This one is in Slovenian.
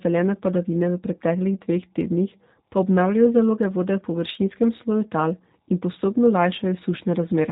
porazdeljene padavine v preteklih dveh tednih pa obnavljajo zaloge vode v površinskem sloju tal in postopno lajšajo sušne razmere.